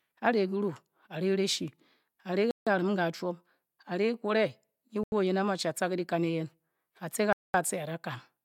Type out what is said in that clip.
Aré biru, arè karim ka chwon are ekware nyi wo a'mu chi a ca ka kase a'da kamn